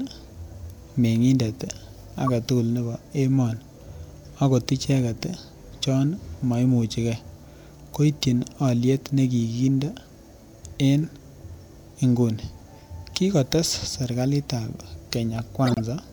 mengindet age tugul nebo emoni akot icheget chon maimuche ge koityin alyet ne kikinde en nguni ko kotes serkalit ab Kenya kwanza